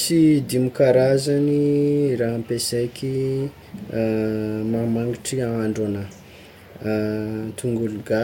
Misy dimy karazany raha ampiasaiky mahamangitry ahandro anah: tongolo